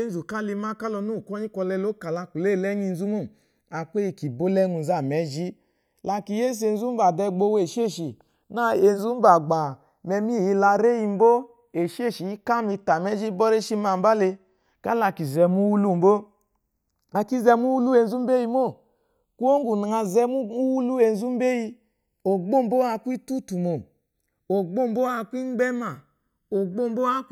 eénzu ka la i má kála ɔnu úwù kwɔ́nyí kwɔlɛ la ɔ́ kà la kwùléyi la ɛ́nyíi nzú mô, akwu íyì kì bó la ɛ́ŋwúu nzú à mu ɛ́zhí. La ki yése enzu úmbà dɛɛ gbà o wo èshêshì, nâ enzu úmbà gbà mɛmi íyì iyilaréyi mbó, èshêshì í kámà i ta mɛ́zhí bɔ́ réshí mambá le, kála kì zɛ mu úwúlúu mbó. La kí zɛ mu úwúlú úwù enzu úmbéyi mô. Kwuwó ŋgwù ŋa zɛ mu úwúlú úwù enzu úmbéyi ògbóo mbó a kwu ítútùmò, ògbóo mbó a kwu ímgbɛ́mà, ògbóo mbó á kwu